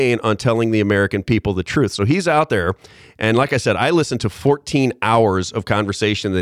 on telling the American people the truth. So he's out there. And like I said, I listened to 14 hours of conversation that